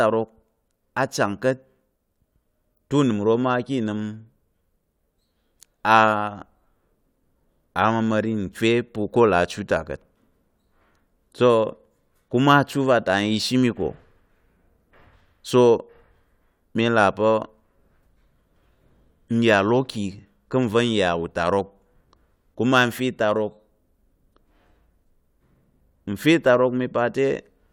atarok a chang ka̱t te unəm uro ka̱ i nəm amamari pa̱ o fye pa̱ ka̱ là achu ta ka̱t so kuma achu va ta n yà ishi i ko so mi là pa̱ n yà lucky ka̱ va n yà utarok kuma nfe i tarok nfye itarok mi pa te